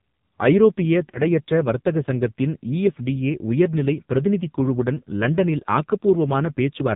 ஐரோப்பிய தடையற்ற வர்த்தக சங்கத்தின் இஎஃப்டிஏ உயர்நிலை பிரதிநிதிக்குழுவுடன் லண்டனில் ஆக்கப்பூர்வமான பேச்சு